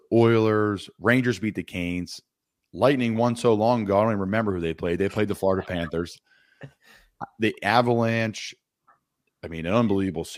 the Oilers. Rangers beat the Canes. Lightning won so long ago. I don't even remember who they played. They played the Florida Panthers the Avalanche. I mean, an unbelievable